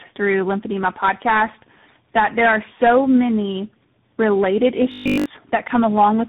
through Lymphedema podcast that there are so many related issues that come along with